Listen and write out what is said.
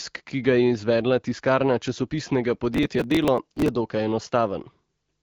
Tisk , ki ga je izvedla tiskarna Časopisnega podjetja Delo, je dokaj enostaven.